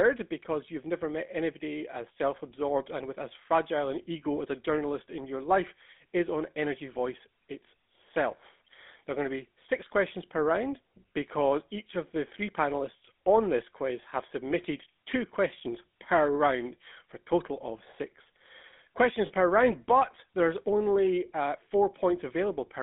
because you've never met anybody as self absorbed and with as fragile an ego as a journalist in your life, is on Energy Voice itself. There are going to be six questions per round because each of the three panelists on this quiz have submitted two questions per round for a total of six questions per round, but there's only uh, four points available per